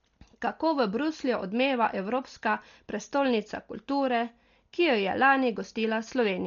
Kako v Bruslju odmeva evropska prestolnica kulture, ki jo je lani gostila Slovenija?